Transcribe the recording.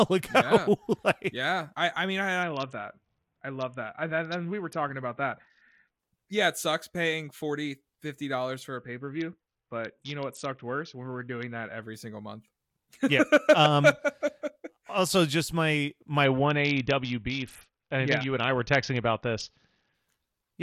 ago." Yeah, like, yeah. I I mean, I, I love that. I love that. I, then we were talking about that. Yeah, it sucks paying 40 fifty dollars for a pay per view, but you know what sucked worse when we were doing that every single month. yeah. Um, also, just my my one AEW beef. I yeah. think you and I were texting about this.